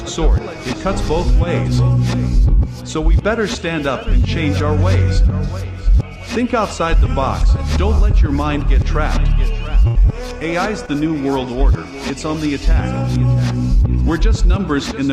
sword, it cuts both ways. So we better stand up and change our ways. Think outside the box, don't let your mind get trapped. AI's the new world order, it's on the attack. We're just numbers in